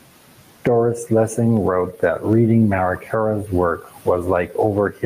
Doris Lessing wrote that reading Marechera's work was "like overhearing